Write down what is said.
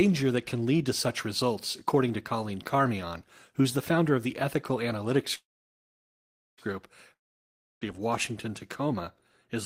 danger that can lead to such results, according to Colleen Carmean, who's the founder of the Ethical Analytics Group of Washington Tacoma, is